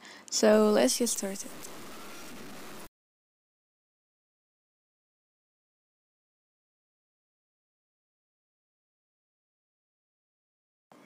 So let's get started.